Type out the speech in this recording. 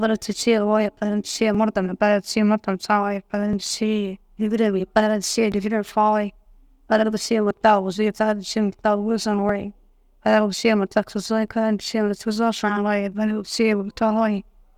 kadara disii ye foo kadara disii ye murdom ye kadara disii ye murdom saã foo kadara disii ye dîgirem ye kadara disii ye dîgirem saã foo kadara disii ye murta aguzuu kadara disii ye murta aguuzuu saã foo kadara disii ye murta tuzoo kadara disii ye murta tuzoo saã foo kadara